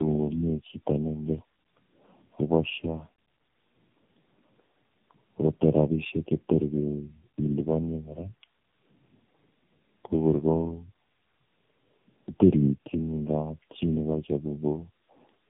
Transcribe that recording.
komie chito nengen akopo sha ko tor robishek chetor ke iliponi korako kor kor ko terchini kap chii nikachopun